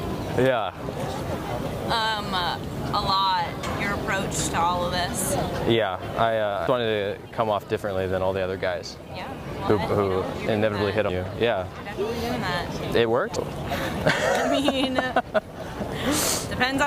yeah. Um, a lot approach to all of this. Yeah, I, uh, wanted to come off differently than all the other guys. Yeah, well, who, who you know, inevitably hit on you. Yeah. definitely that. It worked, I mean, depends on